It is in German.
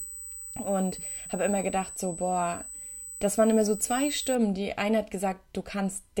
Und habe immer gedacht, so, boah, das waren immer so zwei Stimmen. Die eine hat gesagt, du kannst